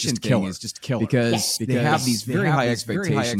thing is just killer because yes. they have these very high